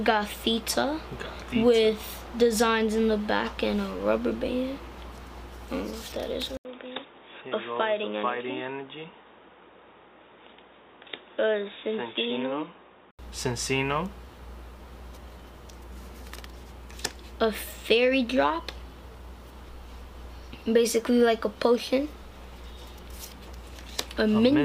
Gothita with designs in the back and a rubber band. I don't know if that is a rubber band. a fighting, a fighting energy. energy. A Cinccino. Cinccino. A fairy drop basically like a potion. A,